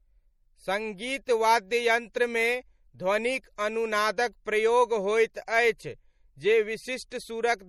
सङ्गीत वाद्ययन्त्रमे ध्वनिक अनुनादक प्रयोग होइत अछि जे विशिष्ट सुरक